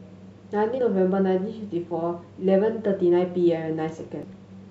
nineteen November nineteen fifty four eleven thirty nine P M nine seconds